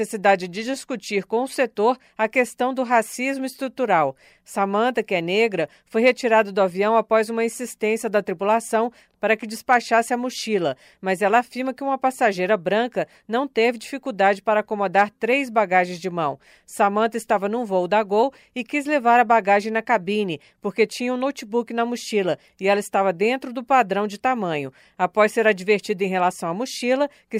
necessidade de discutir com o setor a questão do racismo estrutural. Samanta, que é negra, foi retirada do avião após uma insistência da tripulação para que despachasse a mochila, mas ela afirma que uma passageira branca não teve dificuldade para acomodar três bagagens de mão. Samantha estava num voo da Gol e quis levar a bagagem na cabine, porque tinha um notebook na mochila e ela estava dentro do padrão de tamanho. Após ser advertida em relação à mochila, que